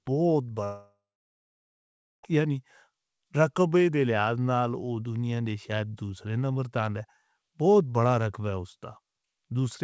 بڑے دَیالو دنیا دیکھ دوسرے نمبر دوسرے